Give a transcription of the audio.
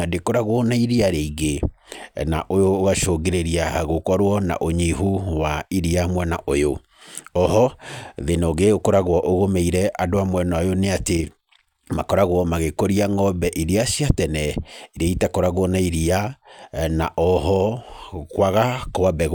ndĩkoragwo na iria rĩingĩ. Na ũyũ ũgacũngĩrĩria gũkorwo na ũnyihu wa iria mwena ũyũ. Oho, thĩna ũngĩ ũkoragwo ũgũmĩire andũ a mwena ũyũ nĩ atĩ, makoragwo magĩkũria ng'ombe irĩa cia tene, irĩa itakoragwo na iria, na oho, kwaga kwa mbegũ